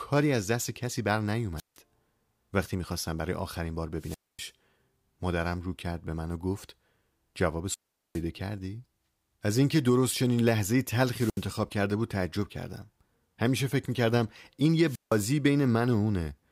کاری از دست کسی بر نیومد وقتی میخواستم برای آخرین بار مادرم رو کرد به من و گفت جواب پیدا کردی؟ از اینکه درست چنین لحظه تلخی انتخاب کرده بود تعجب کردم. همیشه فکر میکردم این یه بازی بین من و اونه.